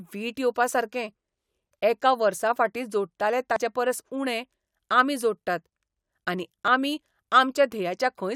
वीट येवपासारकें! एका वर्साफाटीं जोडटाले ताचेपरस उणें आमी जोडटात आनी आमी आमच्या ध्येयाच्या खंयच